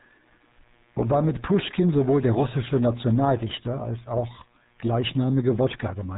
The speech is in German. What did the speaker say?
Wobei mit Puschkin sowohl der russische Nationaldichter als auch gleichnamige Wodka gemeint